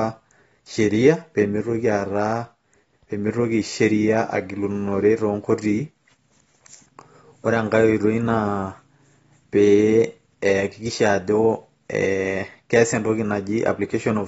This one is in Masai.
sheria. pee mitoki aata, sheria agilunore too nkotii.